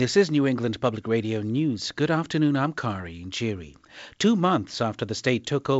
this is New England Public Radio News. Good afternoon, I'm Kari Njiri. Two months after the state took